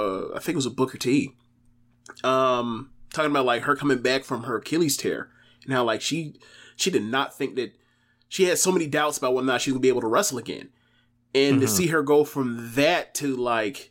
uh, I think it was a Booker T, um, talking about like her coming back from her Achilles tear and how like she she did not think that she had so many doubts about whether or not she would gonna be able to wrestle again, and mm-hmm. to see her go from that to like